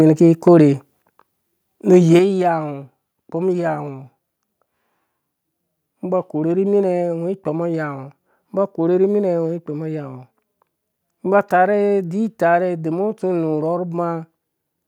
umen iki ikore ni iyei iyango kpɔm iyango ungo uba ukore rimi nɛ ungo ikpɔmɔ iyango ungo uba utaro idi tare domin ungo utsi unurhɔ ru uba